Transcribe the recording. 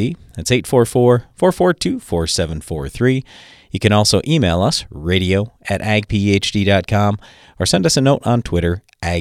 That's 844 442 4743. You can also email us, radio at agphd.com, or send us a note on Twitter,